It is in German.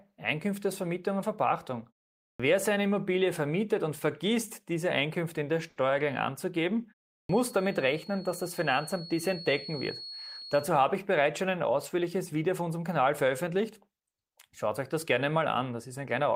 Einkünfte aus Vermietung und Verpachtung. Wer seine Immobilie vermietet und vergisst, diese Einkünfte in der Steuergang anzugeben, muss damit rechnen, dass das Finanzamt dies entdecken wird. Dazu habe ich bereits schon ein ausführliches Video auf unserem Kanal veröffentlicht. Schaut euch das gerne mal an, das ist ein kleiner